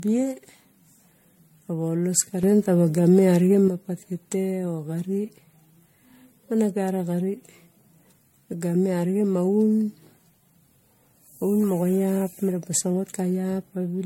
game arixen ma patete or xair opaing negata xari, game arixen ma aun, aun moxa lap mera ba sangot ka lap